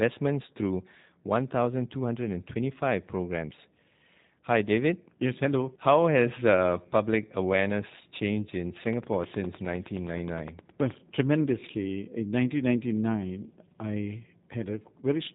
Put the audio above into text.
investments through 1,225 programs. Hi, David. Yes, hello. How has uh, public awareness changed in Singapore since 1999? Well, tremendously. In 1999, I had a very